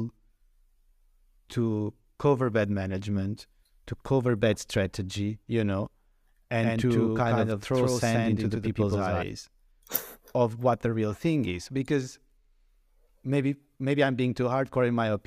to cover bad management, to cover bad strategy, you know, and to kind of throw sand into the people's eyes of what the real thing is. Because maybe maybe I'm being too hardcore in my